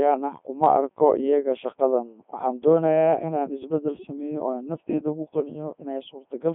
ah - kuma arko iyaga [shaqadaan]. Waxaan doonayaa in aan isbeddel sameeyo oo aan naftayda ku qanciyo in ay suurtogal